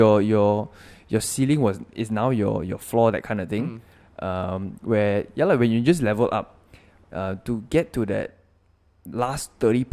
your your your ceiling was is now your your floor that kind of thing. Mm. Um, where yeah, like when you just level up, uh, to get to that last thirty